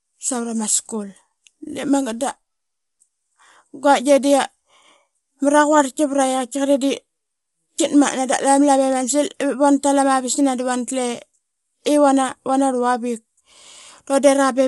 savrama skul de magat da guait de da ya ama raquarltki vraqi qaitkiqarl i de yatmatna da la ma laviam yan sil ip vana tal ama vistkina da vanatle i vana vana rluavik. Undera bep